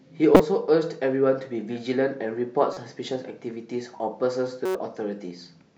he also urged everyone to be vigilant and report suspicious activities or persons to the authorities